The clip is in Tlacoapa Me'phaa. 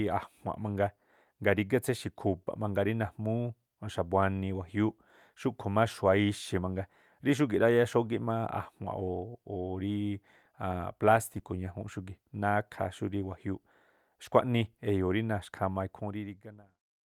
ajua̱nꞌ mangaa, ngaa̱ rígá tséxi̱ khu̱ba̱ mangaa rí najmúú xa̱bua̱nii wajiúúꞌ, xúꞌkhu̱ má xu̱a ixi̱ mangaa, rí xúgi̱ꞌ rá yáá xógíꞌ má a̱jua̱nꞌ o̱ ii plástiku̱ ñajuunꞌ xúgi̱ꞌ nákhaa xurí wajiúú. Xkuaꞌnii eyo̱o̱ rí naxkhamaa ikhúún rí rígá náa̱